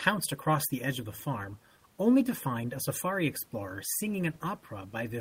pounced across the edge of the farm, only to find a safari explorer singing an opera by